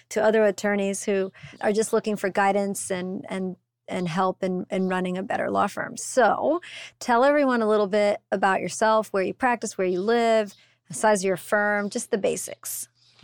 to other attorneys who are just looking for guidance and, and and help in, in running a better law firm. So tell everyone a little bit about yourself, where you practice, where you live, the size of your firm, just the basics.